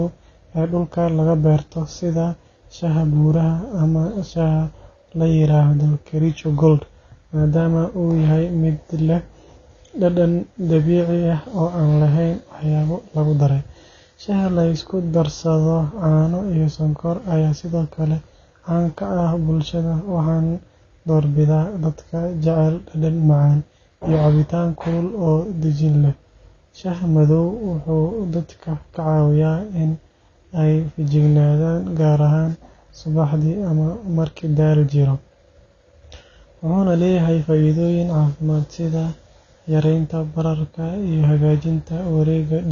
ee dhulka laga beerto sida shaaha Buuraha ama shaaha la yiraahdo “Kericho Gold” maadaama uu yahay mid leh dhadhan dabiici ah oo aan lahayn waxyaabo lagu daray. Shaaha la isku darsado caano iyo sonkor ayaa sidoo kale caan ka ah bulshada, waxaana doorbida dadka jecel dhadhan macaan iyo cabitaan kulul oo dejin leh. Shaaha madow wuxuu dadka ka caawiyaa in ay feejignaadaan, gaar ahaan subaxdii ama marka daal jiro, wuxuuna leeyahay faa’iidooyin caafimaad sida yareynta bararka iyo hagaajinta wareegga